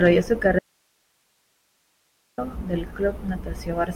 su carrera del Club Natació